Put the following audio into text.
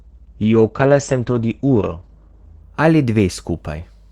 Jokala sem tudi uro ali dve skupaj.